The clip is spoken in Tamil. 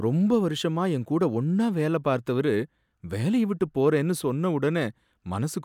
ரொம்ப வருஷமா என் கூட ஒன்னா வேல பார்த்தவரு வேலைய விட்டு போறேன்னு சொன்ன உடனே மனசுக்கு